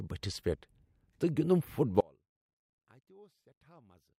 بٔٹھس پٮ۪ٹھ تہٕ گنِٛدُم فٹ